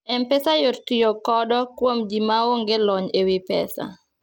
mpesa yot tiyo kodo kuom ji maonge lony ewi pesa